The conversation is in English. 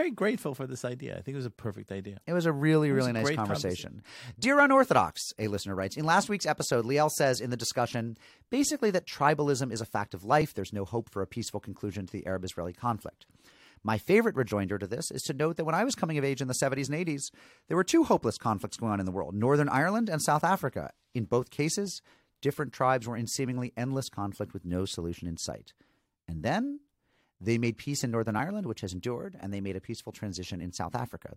very grateful for this idea. I think it was a perfect idea. It was a really, was really a nice conversation. conversation. Dear Unorthodox, a listener writes In last week's episode, Liel says in the discussion basically that tribalism is a fact of life. There's no hope for a peaceful conclusion to the Arab Israeli conflict. My favorite rejoinder to this is to note that when I was coming of age in the 70s and 80s, there were two hopeless conflicts going on in the world Northern Ireland and South Africa. In both cases, different tribes were in seemingly endless conflict with no solution in sight. And then they made peace in Northern Ireland, which has endured, and they made a peaceful transition in South Africa